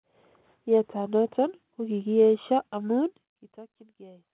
Yeetanoton kogigiyeso amuun kitogiinkei